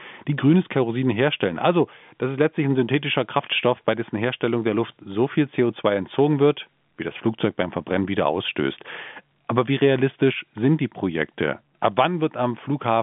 die grünes Kerosin herstellen. Also, das ist letztlich ein synthetischer Kraftstoff, bei dessen Herstellung der Luft so viel CO2 entzogen wird, wie das Flugzeug beim Verbrennen wieder ausstößt. Aber wie realistisch sind die Projekte? Ab wann wird am Flughafen